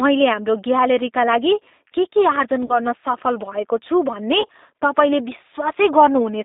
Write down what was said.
मैले हाम्रो ग्यालरीका लागि के के आर्जन गर्न सफल भएको छु भन्ने तपाईँले विश्वासै गर्नुहुने